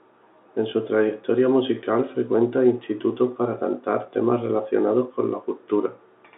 En su trayectoria musical frecuenta institutos para cantar temas relacionados con la cultura.